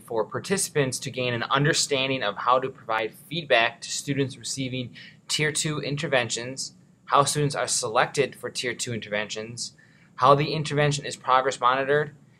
for participants to gain an understanding of how to provide feedback to students receiving Tier 2 interventions, how students are selected for Tier 2 interventions, how the intervention is progress monitored,